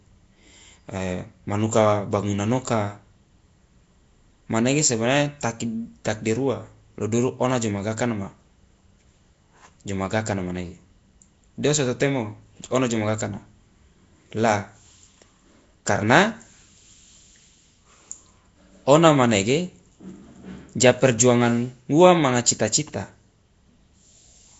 manuka bangunan oka, manege sebenarnya tak- takdir ua lo duru ona jo magakana ma jo magakana manege, doa so to temo ona jo magakana? La karena ona manege ja perjuangan ua manga cita cita,